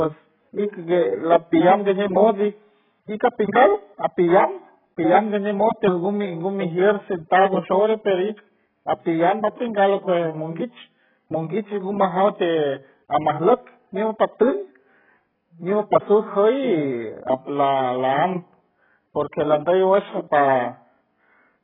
Ps ik gue lapillan nguiñe mod ika pingal apillam pillam ngañe mod tiel ngumi ngumi jier senta shor ore per ik apillam bapingal pues monguich, monguich nguma jaw ti ajmajluck ñu patuñ ñu pasuj juy la lam porque landoy wush apa